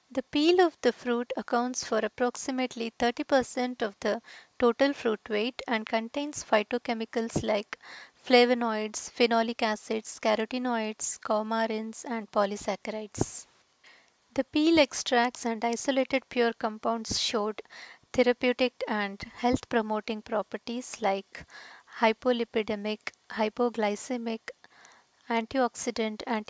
The peel of the fruit accounts for approximately 30% of the total fruit weight and contains phytochemicals like flavonoids, phenolic acids, carotenoids, coumarins and polysaccharides. The peel extracts and isolated pure compounds showed therapeutic and health promoting properties like hypolipidemic, hypoglycemic, antioxidant,